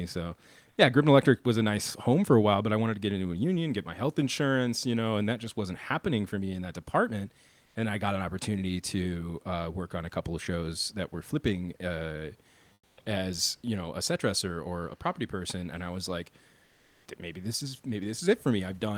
so yeah Grip electric was a nice home for a while but i wanted to get into a union get my health insurance you know and that just wasn't happening for me in that department and i got an opportunity to uh, work on a couple of shows that were flipping uh, as you know a set dresser or a property person, and I was like, maybe this is maybe this is it for me. I've